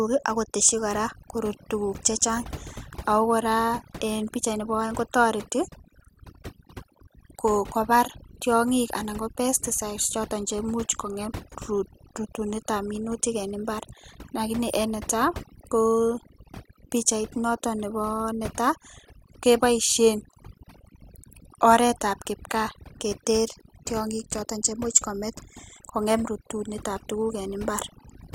tuguk akoteshi koraa kurur tuguk chechang ako koraa en bichait Nebo aeng kotareti kobar tiongik ana ko pesticides choton cheimuch kongem rutune ab minutik en imbar lakini en netaa ko bichait noton Nebo netai kebaishen oret ab kipkaa Keter tiongik choton cheimuch komit kokem rutunet ab tuguk en imbar